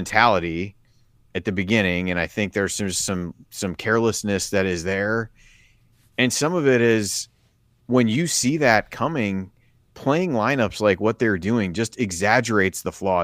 mentality at the beginning, and I think there's some some, some carelessness that is there. And some of it is when you see that coming, playing lineups like what they're doing just exaggerates the flaws